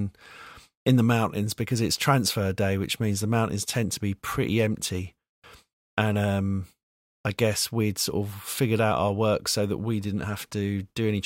in the mountains because it's transfer day, which means the mountains tend to be pretty empty. And um, I guess we'd sort of figured out our work so that we didn't have to do any